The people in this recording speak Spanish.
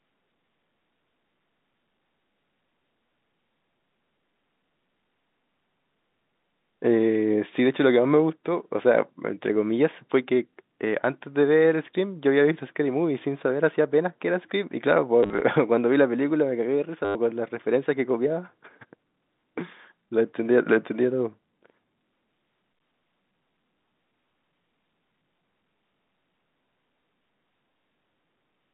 Eh, sí, de hecho lo que más me gustó, o sea, entre comillas, fue que eh, antes de ver Scream yo había visto Scary Movie sin saber hacía apenas que era Scream y claro, pues, cuando vi la película me cagué de risa pues, con las referencias que copiaba, lo entendía, lo entendía todo.